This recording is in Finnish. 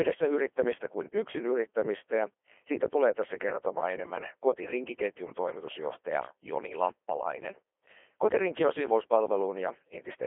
yhdessä yrittämistä kuin yksin yrittämistä ja siitä tulee tässä kertomaan enemmän kotirinkiketjun toimitusjohtaja Joni Lappalainen. Kotirinki on siivouspalveluun ja entistä